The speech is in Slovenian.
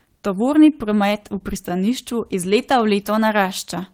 Tovorni promet v pristanišču iz leta v leto narašča.